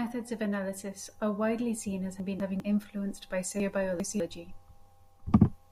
methods of analysis are widely seen as having been influenced by sociobiology.